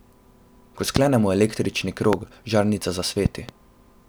Ko sklenemo električni krog, žarnica zasveti.